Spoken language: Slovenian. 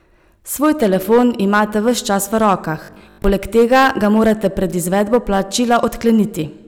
Svoj telefon imate ves čas v rokah, poleg tega ga morate pred izvedbo plačila odkleniti.